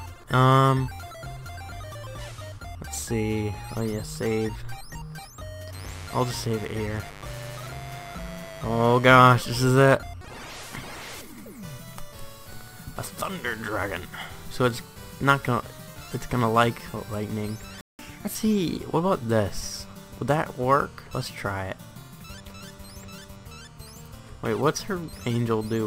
Um, let's see. Oh yeah, save. I'll just save it here. Oh gosh, this is it. A thunder dragon. So it's not gonna. It's gonna like lightning. Let's see. What about this? Would that work? Let's try it. Wait, what's her angel do?